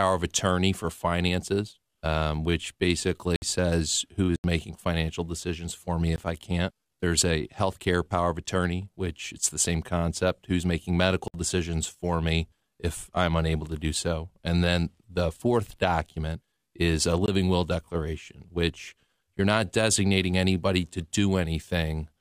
of attorney for finances um, which basically says who is making financial decisions for me if I can't. There's a healthcare power of attorney, which it's the same concept. Who's making medical decisions for me if I'm unable to do so? And then the fourth document is a living will declaration, which you're not designating anybody to do anything.